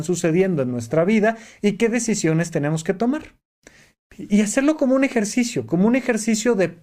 sucediendo en nuestra vida y qué decisiones tenemos que tomar. Y hacerlo como un ejercicio, como un ejercicio de